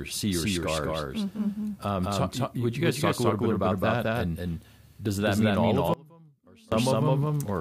see your scars. Mm-hmm. Um, talk, would you guys talk a little bit about that? And does that mean all of some of them or